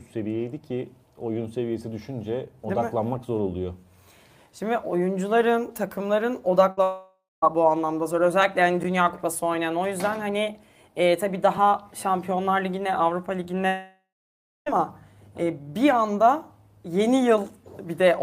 üst seviyeydi ki oyun seviyesi düşünce odaklanmak zor oluyor. Şimdi oyuncuların, takımların odaklanmaları da bu anlamda zor. Özellikle yani Dünya Kupası oynayan. O yüzden hani e, tabii daha Şampiyonlar Ligi'ne, Avrupa Ligi'ne ama e, bir anda yeni yıl bir de